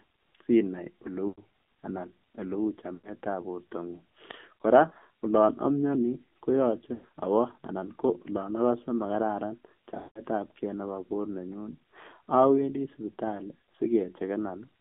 sinaii oleuu anan oleuu chametab bortang'ung, kora oloon omioni koyoche awoo anan ko oloon okose makararan chametabkee neboo boor nenyuun awendi sipitali sikechekenan